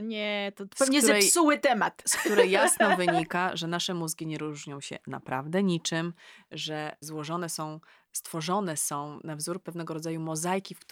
nie, to pewnie której, zepsuły temat. Z której jasno wynika, że nasze mózgi nie różnią się naprawdę niczym, że złożone są stworzone są na wzór pewnego rodzaju mozaiki, w